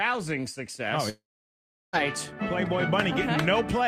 rousing success. Oh right. Playboy Bunny getting no play.